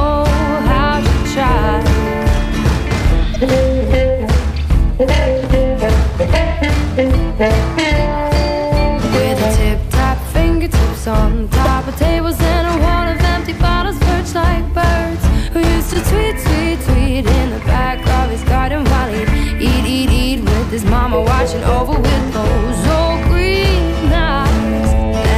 how she tried Oh, how she tried Mama watching over with those old green eyes that